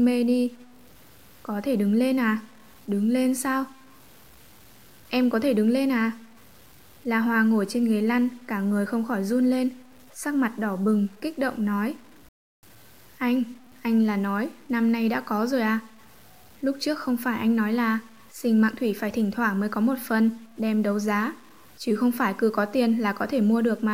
mê đi. Có thể đứng lên à? Đứng lên sao? Em có thể đứng lên à? La Hoa ngồi trên ghế lăn, cả người không khỏi run lên, sắc mặt đỏ bừng, kích động nói. Anh, anh là nói, năm nay đã có rồi à? Lúc trước không phải anh nói là sinh mạng thủy phải thỉnh thoảng mới có một phần, đem đấu giá, chứ không phải cứ có tiền là có thể mua được